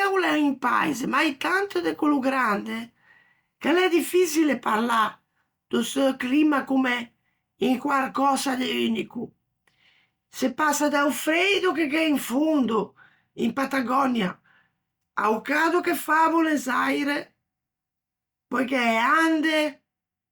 o l'é un Paise mai tanto de quello grande che l'é diffiçile parlâ do seu climma comme un quarcösa de unico, se passa da-o freido che gh'é in fondo, in Patagònia, a-o cado che fa à Bonnesaire, pöi gh'é e Ande,